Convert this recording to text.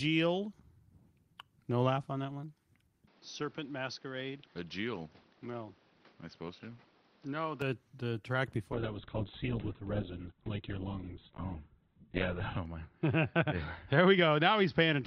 Agile. No laugh on that one. Serpent Masquerade. Agile. No. Am I supposed to? No, the the track before that was called Sealed with Resin, like your lungs. Oh. Yeah, that, oh my. there we go. Now he's paying